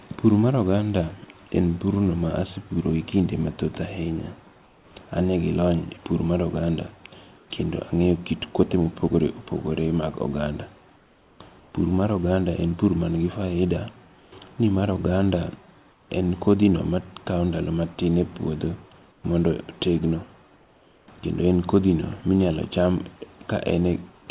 Pur mar oganda en pur no ma asepuro e kinde mathoth ahinya. Ane gi lony e pur mar oganda kendo ang'eyo kit kothe mopogore opogore mag oganda. Pur mar oganda en pur man gi faida ni mar oganda en kodhi no makaw ndalo matin e puodho mondo otegno. Kendo en kodhi no minyalo cham ka en e